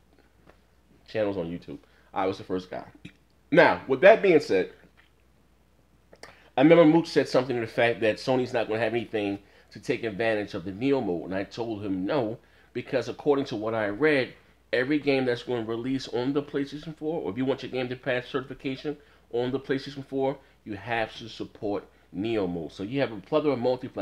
channels on YouTube. I was the first guy. Now, with that being said, I remember Moot said something to the fact that Sony's not going to have anything to take advantage of the Neo mode. And I told him no, because according to what I read, every game that's going to release on the PlayStation 4, or if you want your game to pass certification on the PlayStation 4, you have to support Neo Mode. So you have a plethora of multipliers